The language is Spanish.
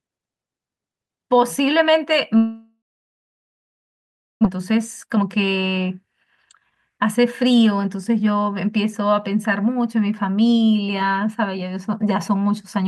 Posiblemente, entonces como que hace frío, entonces yo empiezo a pensar mucho en mi familia, ¿sabes? Ya, yo so- ya son muchos años